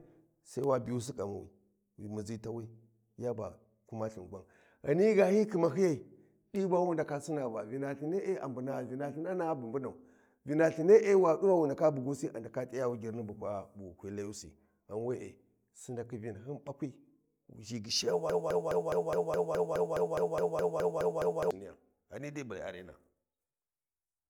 sai wa biyusi di ghamai di muzi tawi yaba kuma lthingwan Ghani ga hyi khimahyi yai di ba wu ndaka sinna vina lthini e a mbuna vina lthinana’a bu mbunau vina lthini’e wa du va wu ndaka bughu si a ndaka t’ayawu gyirni bu wu kwi layusi ghan we e sinakhi vina hyun bakwi ci ghishiya ma siniya Ghani dai buy arena.